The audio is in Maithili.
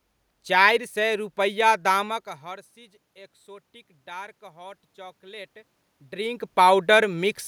चारि सय रूपैआ दामक Hershey's exotic dark hot chocolate drink powder